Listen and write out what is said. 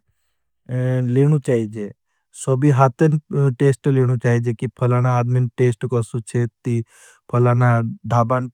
लेनु चाहिए। सभी हातें टेस्ट लेनु चाहिए। कि फलाना आदमीन टेस्ट